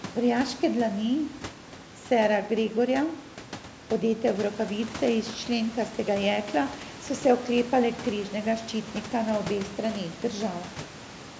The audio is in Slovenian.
Orjaške dlani sera Gregorja, odete v rokavice iz členkastega jekla, so se oklepale križnega ščitnika na obeh straneh držala.